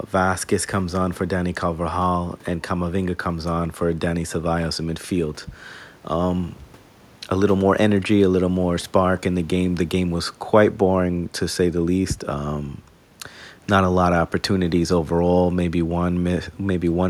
Vázquez comes on for Dani Carvajal, and Camavinga comes on for Dani Ceballos in midfield. Um, a little more energy, a little more spark in the game. The game was quite boring to say the least. Um, not a lot of opportunities overall. Maybe one miss, maybe one